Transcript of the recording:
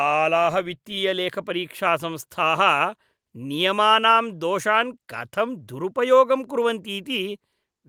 विशालाः वित्तीयलेखपरीक्षासंस्थाः नियमानां दोषान् कथं दुरुपयोगं कुर्वन्तीति